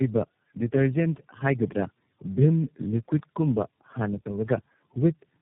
detergent ꯍꯥꯢꯒꯗ꯭ꯔ Vim ꯂꯤꯀ꯭ꯋꯤꯗꯀꯨꯝꯕ ꯍꯥꯟꯅ ꯇꯧꯔꯒ ꯋꯤꯠ